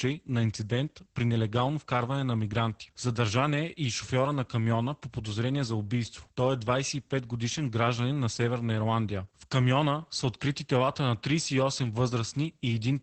на инцидент при нелегално вкарване на мигранти. Задържан е и шофьора на камиона по подозрение за убийство. Той е 25 годишен гражданин на Северна Ирландия. В камиона са открити телата на 38 възрастни и един